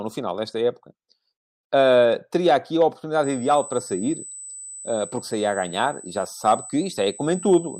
no final desta época, uh, teria aqui a oportunidade ideal para sair, uh, porque saía a ganhar, e já se sabe que isto é como em tudo,